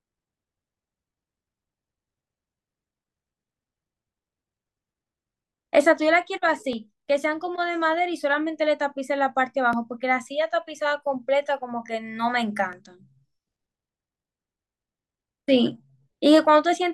Exacto, yo la quiero así, que sean como de madera y solamente le tapice la parte de abajo, porque la silla tapizada completa como que no me encantan. Sí, y que cuando tú te sientas